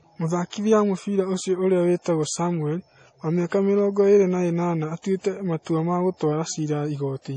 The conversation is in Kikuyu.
Mũthakithia wa mũbira ũcio ũrĩa wĩtagwo Samuel, wa mĩaka mĩrongo ĩrĩ na ĩnana atuĩte matua ma gũtwara cira igotinĩ.